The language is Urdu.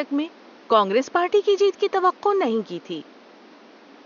میں کانگریس پارٹی کی جیت کی توقع نہیں کی تھی۔